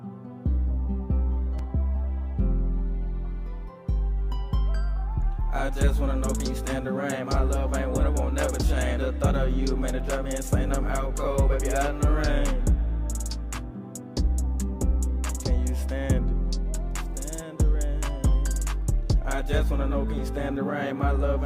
I just wanna know can you stand the rain? My love ain't winter, won't never change. The thought of you, made it drive me insane. I'm out cold, baby, out in the rain. Can you stand it? Stand the rain. I just wanna know can you stand the rain? My love